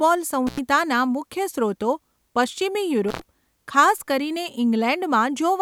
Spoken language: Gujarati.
ફૂટબોલ સંહિતાના મુખ્ય સ્રોતો પશ્ચિમી યુરોપ, ખાસ કરીને ઇંગ્લેન્ડમાં જોવા